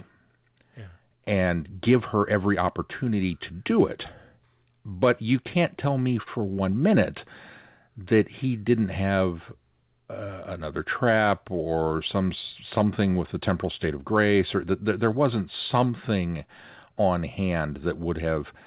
yeah. and give her every opportunity to do it. But you can't tell me for one minute that he didn't have uh, another trap or some something with the temporal state of grace, or th- th- there wasn't something on hand that would have